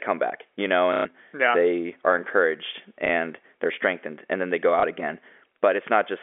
come back, you know, and yeah. they are encouraged and they're strengthened and then they go out again. But it's not just